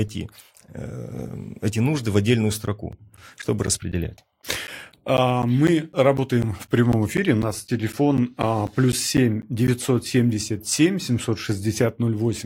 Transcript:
эти, э, эти нужды в отдельную строку, чтобы распределять. А, мы работаем в прямом эфире. У нас телефон а, плюс 7 977 760 08